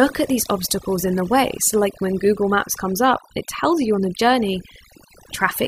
at these obstacles in the way. So, like when Google Maps comes up, it tells you on the journey traffic